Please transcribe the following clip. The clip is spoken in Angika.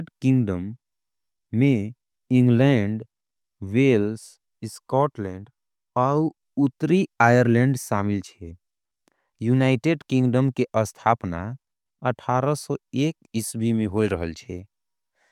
किंगडम में इंग्लैड वेल्स। और स्कॉटलैंड और उत्तरी आयरलैंड। शामिल छे यूनाइटेड किंगडम के स्थापना। अठारह सौ एक ईस्वी में होयल रहल छे।